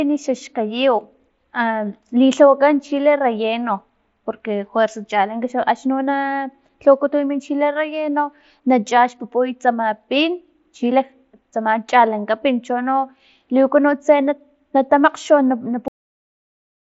xax kayiw lilhaeakan chile relleno, porque kuesa chalan axni no na lhawakutun min chile relleno na chaxpupuy tsama pin chile tsama chalankapin chono liuku no tse na- na tamaxtuk na